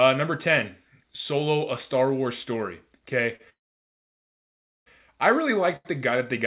Uh, number ten, Solo: A Star Wars Story. Okay, I really like the guy that they